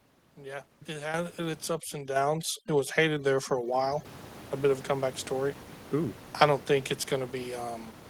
yeah, it had its ups and downs. It was hated there for a while. A bit of a comeback story. Ooh. I don't think it's gonna be. Um,